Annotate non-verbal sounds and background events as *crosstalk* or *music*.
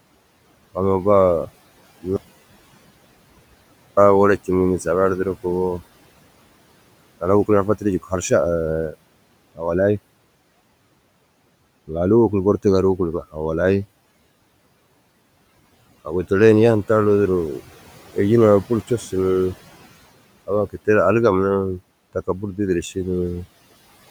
Amma ba- a nima furaa worocindu ni saga erdire kogoo. Taara wôkid ai fatirii jikuu haršar *hesitation* awalai. Ŋailuu wôkid gortigaa ru wôkidma awalai. Agu teere i ini yan taruu duro êjile na buru cussu ni. Amma kôi te ru aliga mura ni ta kaga buru didire ši ni.